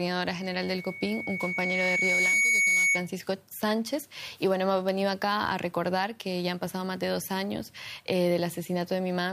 coordinadora general del COPIN, un compañero de Río Blanco que se llama Francisco Sánchez. Y bueno, hemos venido acá a recordar que ya han pasado más de dos años eh, del asesinato de mi mami,